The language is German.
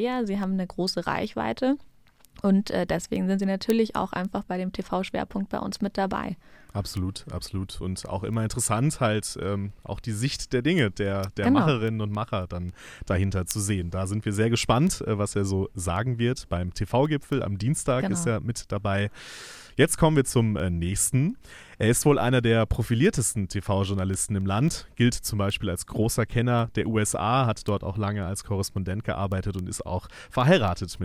Sie haben eine große Reichweite. Und äh, deswegen sind sie natürlich auch einfach bei dem TV-Schwerpunkt bei uns mit dabei. Absolut, absolut. Und auch immer interessant, halt ähm, auch die Sicht der Dinge, der, der genau. Macherinnen und Macher dann dahinter zu sehen. Da sind wir sehr gespannt, äh, was er so sagen wird. Beim TV-Gipfel am Dienstag genau. ist er mit dabei. Jetzt kommen wir zum äh, nächsten. Er ist wohl einer der profiliertesten TV-Journalisten im Land, gilt zum Beispiel als großer Kenner der USA, hat dort auch lange als Korrespondent gearbeitet und ist auch verheiratet